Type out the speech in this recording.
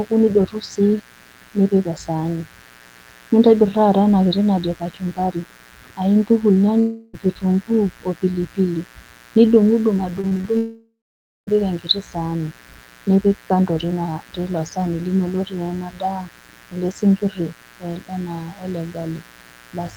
eoku nidotu sii nipik esaani. Nintobir taata ena kiti najo kachumbari aintuku ilnyanya okitunguu, opilipili. Nidung'udung, adung'udung nipik esaani nipik kando teilo saani lino lotii ena daa, ele sinkiri welde gali, asi